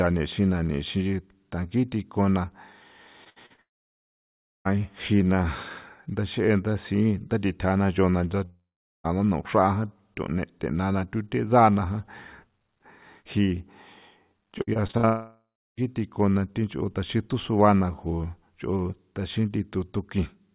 xi thangui ni kuana ji jina ji chentha ji'i tha dithjaa nja chua na thi nano nuxraa thune thena the sa jana ji nchu yasa thikona nch'o taxi tusugua na jo nch'o thaxi thithu thukin.